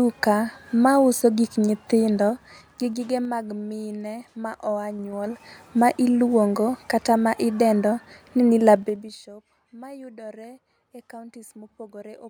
duka ma uso gik nyithindo gi gige mag mine ma oa nyuol ma iluongo kata ma idendo ni nila baby shop mayuroe e counties mopogore